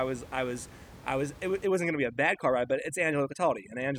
was I was I was it, it wasn't going to be a bad car ride, but it's Angelo Cataldi, and Angelo,